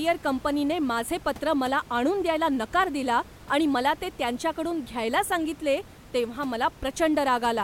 कंपनीने माझे पत्र मला आणून द्यायला नकार दिला आणि मला ते त्यांच्याकडून घ्यायला सांगितले तेव्हा मला प्रचंड राग आला.